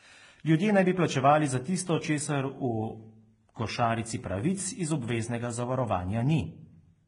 Ljudje naj bi plačevali za tisto, česar v košarici pravic iz obveznega zavarovanja ni.